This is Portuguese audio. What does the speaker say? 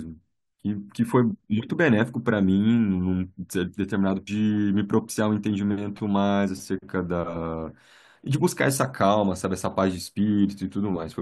que, que foi muito benéfico para mim num de- determinado de me propiciar um entendimento mais acerca da. e de buscar essa calma, sabe, essa paz de espírito e tudo mais, foi